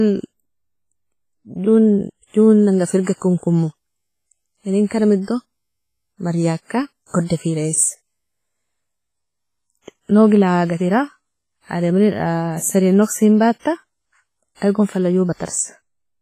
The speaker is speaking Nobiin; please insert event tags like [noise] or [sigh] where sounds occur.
[hesitation] joinanga fergikankom inenkaramido marjaka odaferaies nogel agatera [hesitation] asrein nogsen bata igon fala jo barts.